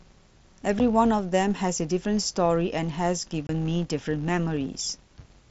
every one of them has a different story and has given me different memories